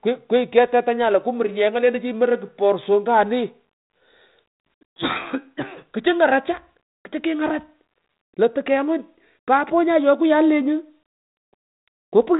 kwigh kwigh kwigh kegh tetanyan lo kumar yenga lentachi yorog kuporsot nyane mmh ugh ugh kuchu ngaracha kuchu kungarach io tukengun papo nya yokuywani lenyu kopughan